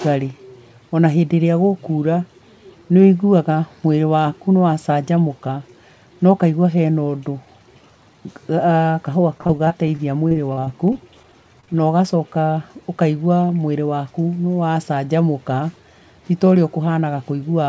rugarĩ o na hĩndĩ ĩrĩa gũkuura nĩwĩiguaga mwĩrĩ wakũ nĩwacanjamũka na ũkaigua he na ũndũ kahũa ka u gateithia mũĩrĩ waku, na ũgacoka ũkaigua mũĩrĩ waku nĩwacanjamũka ti taũrĩa ũkũhana kũiguaga